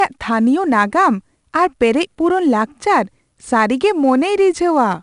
ᱨᱮᱭᱟᱜ ᱛᱷᱟᱹᱱᱤᱭᱚ ᱱᱟᱜᱟᱢ ᱟᱨ ᱯᱮᱨᱮᱡᱼᱯᱩᱨᱩᱱ ᱞᱟᱠᱪᱟᱨ ᱥᱟᱹᱨᱤ ᱜᱮ ᱢᱚᱱᱮᱭ ᱨᱤᱡᱷᱟᱹᱣᱟ ᱾